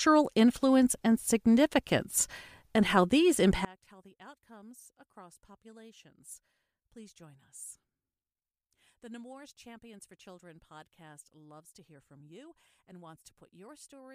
influence and significance and how these impact healthy outcomes across populations. Please join us. The Nemours Champions for Children podcast loves to hear from you and wants to put your stories